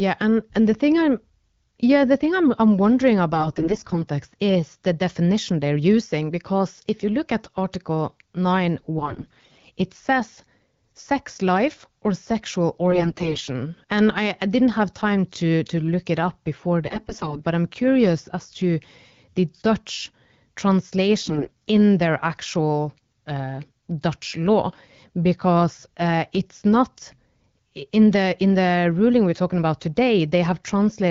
yeah and and the thing i'm yeah, the thing I'm, I'm wondering about in this context is the definition they're using, because if you look at Article Nine One, it says sex life or sexual orientation. And I, I, didn't have time to, to look it up before the episode, but I'm curious as to the Dutch translation in their actual uh, Dutch law, because uh, it's not in the in the ruling we're talking about today. They have translated